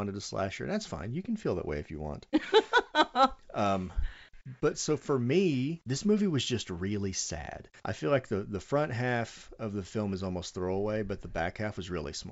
it a slasher, and that's fine. You can feel that way if you want. um, but so for me, this movie was just really sad. I feel like the, the front half of the film is almost throwaway, but the back half was really